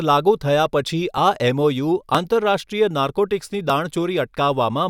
લાગુ થયા પછી આ એમઓયુ આંતરરાષ્ટ્રીય નાર્કોટિક્સની દાણચોરી અટકાવવામાં